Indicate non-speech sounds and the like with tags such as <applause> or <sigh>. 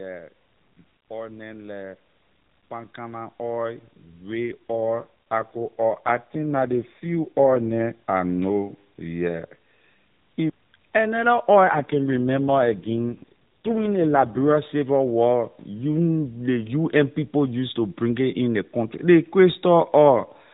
Yeah oil neh like palm kernel oil ray oil argo oil I think la ley few oil neh I know yeah you- another oil I can remember again during ley liberia civil war u <hesitation> ley un people use to bring it in ley country ley crystal oil